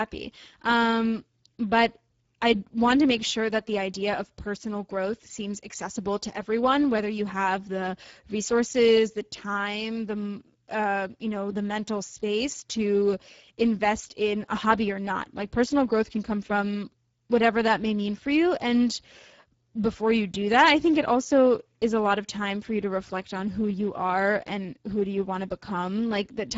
happy. Um, but I want to make sure that the idea of personal growth seems accessible to everyone, whether you have the resources, the time, the uh, you know the mental space to invest in a hobby or not. Like personal growth can come from whatever that may mean for you, and before you do that, I think it also is a lot of time for you to reflect on who you are and who do you want to become. Like the